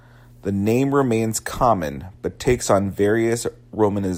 the name remains common but takes on various